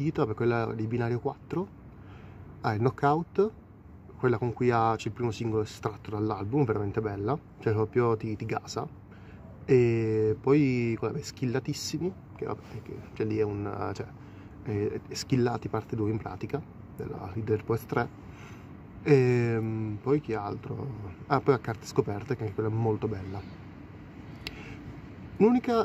è quella di binario 4, ah, il knockout, quella con cui ha, c'è il primo singolo estratto dall'album, veramente bella, cioè proprio ti, ti gasa e poi vabbè, Schillatissimi, che, vabbè, che cioè, lì è un... Cioè, è, è Schillati parte 2 in pratica, della Leader Quest 3. E ehm, poi chi altro? Ah, poi a carte scoperte, che anche quella è molto bella. L'unica